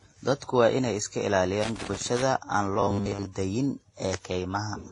Dadku waa inay iska ilaaliyaan gubashada aan loo meel dayin ee kaymaha.